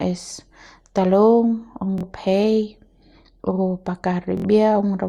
es talung o ngupjei o pakas rimbiaung